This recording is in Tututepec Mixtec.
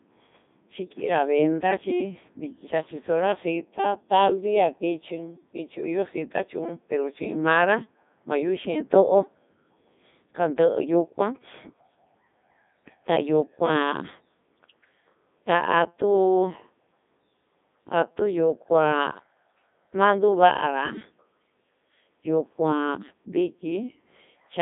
chikinra vendra xhí yachi xonra chi tata tal diá kichin kichiyo chintachun pero, chin manrá mayuu xhindó kandoyu kuán tayo'o kuan tatuu atuu yuu kuan manduvanrá yo'o kuan vikii,